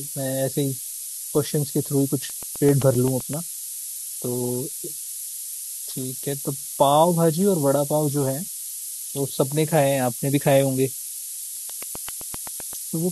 मैं ऐसे ही क्वेश्चंस के थ्रू ही कुछ पेट भर लूँ अपना तो ठीक है तो पाव भाजी और वड़ा पाव जो है वो सबने खाए हैं आपने भी खाए होंगे तो वो